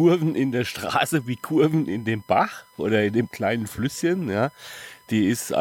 Kurven in der Straße wie Kurven in dem Bach oder in dem kleinen Flüsschen, ja. Die ist